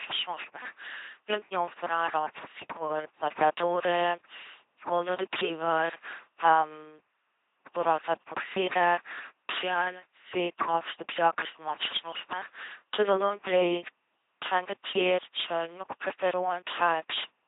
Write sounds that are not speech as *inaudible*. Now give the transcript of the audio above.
shoqnushme. Jon t’njoftuna racat sikur llabradori, golden retriever *hesitation* kto racat boksere që jon si kafshë shtëpiake shum’ ma t’shoqnushme, që dallojnë prej qenve tjer’ që nuk preferohen qaq,